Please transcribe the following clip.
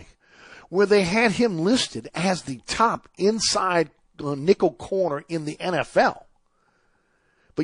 where they had him listed as the top inside uh, nickel corner in the NFL. But